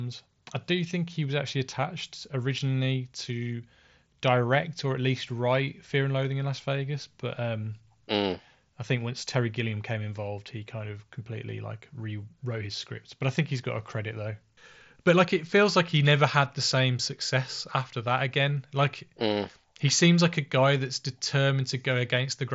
I do think he was actually attached originally to direct or at least write Fear and Loathing in Las Vegas, but um, mm. I think once Terry Gilliam came involved, he kind of completely like rewrote his script. But I think he's got a credit though. But like it feels like he never had the same success after that again. Like mm. he seems like a guy that's determined to go against the